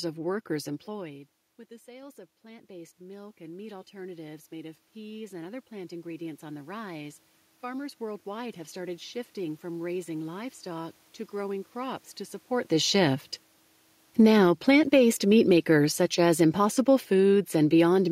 of workers employed, with the sales of plant based milk and meat alternatives made of peas and other plant ingredients on the rise. Farmers worldwide have started shifting from raising livestock to growing crops to support this shift. Now, plant based meat makers such as Impossible Foods and Beyond